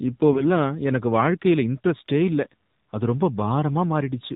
இப்போவெல்லாம் எனக்கு வாழ்க்கையில இன்டரஸ்டே இல்ல, அது ரொம்ப பாரமா மாறிடுச்சு.